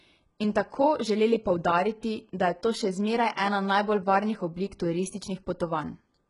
In tako želeli poudariti, da je to še zmeraj ena najbolj varnih oblik turističnih potovanj.